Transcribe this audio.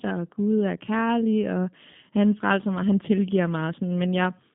og Gud er kærlig, og han frelser mig, han tilgiver mig. Og sådan. Men jeg